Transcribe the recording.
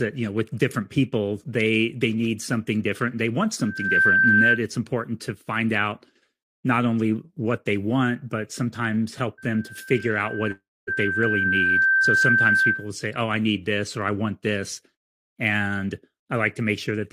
that you know with different people, they they need something different. They want something different, and that it's important to find out not only what they want, but sometimes help them to figure out what that they really need. So sometimes people will say, Oh, I need this or I want this. And I like to make sure that